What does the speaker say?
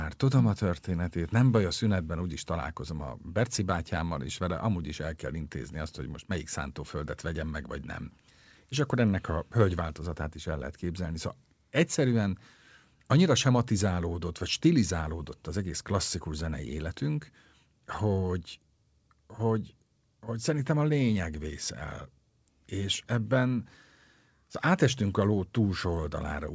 már, tudom a történetét, nem baj a szünetben, úgyis találkozom a Berci bátyámmal, és vele amúgy is el kell intézni azt, hogy most melyik szántóföldet vegyem meg, vagy nem. És akkor ennek a hölgyváltozatát is el lehet képzelni. Szóval egyszerűen annyira sematizálódott, vagy stilizálódott az egész klasszikus zenei életünk, hogy, hogy, hogy szerintem a lényeg vész el. És ebben az szóval átestünk a ló túlsó oldalára,